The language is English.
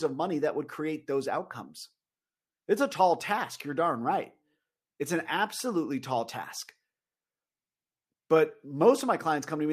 of money that would create those outcomes? It's a tall task. You're darn right. It's an absolutely tall task. But most of my clients come to me,